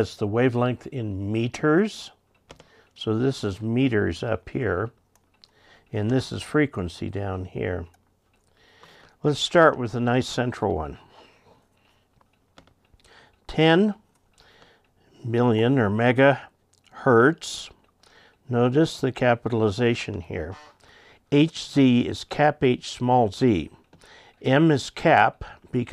is the wavelength in meters. So this is meters up here, and this is frequency down here. Let's start with a nice central one. 10 million or megahertz. Notice the capitalization here. HZ is cap H small z. M is cap because